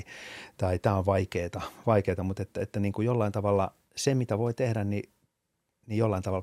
tai tämä on vaikeaa, vaikeaa mutta että, että niin kuin jollain tavalla se, mitä voi tehdä, niin, niin jollain tavalla